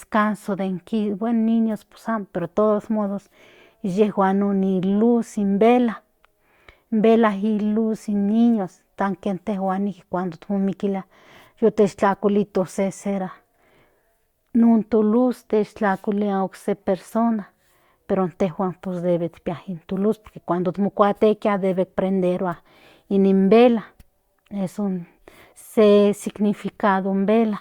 descanso bueno in niño pues amo pero de odos modos inyejuan in nin luz in vela in velas in luz in niños tan kin tejuaan momikilia yu techkualito cera non to luz otlakuilia se persona pero intejuan pus debe ikpiaske in to luz den cuando mokuatekia prenderua in vela se significado in vela